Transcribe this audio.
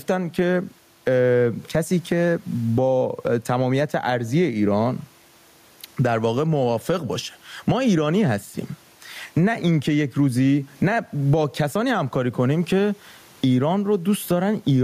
گفتن که کسی که با تمامیت ارزی ایران در واقع موافق باشه ما ایرانی هستیم نه اینکه یک روزی نه با کسانی همکاری کنیم که ایران رو دوست دارن